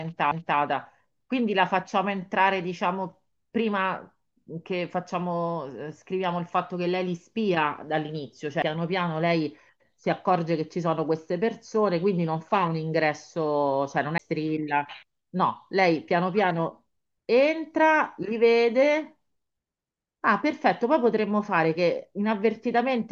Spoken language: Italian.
spaventata. Quindi la facciamo entrare, diciamo, prima che facciamo, eh, scriviamo il fatto che lei li spia dall'inizio, cioè piano piano lei si accorge che ci sono queste persone, quindi non fa un ingresso, cioè non è strilla, no, lei piano piano entra, li vede. Ah, perfetto, poi potremmo fare che inavvertitamente